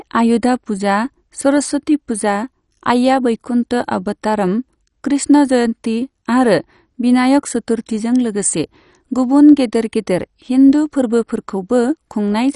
आयुधा फुजा, सरस्वती फुजा, आय्या बैकुन्त अवतारम, कृष्ण जयन्ती आरो बिनायक चतुर्थीजों लोगोसे गुबुन गेदेर गेदेर हिन्दु फोरबोफोरखौबो खुंनाय